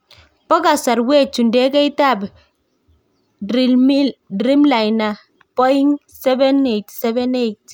Bo kasarwech chu ndegeit ab Dreamliner Boing 787-8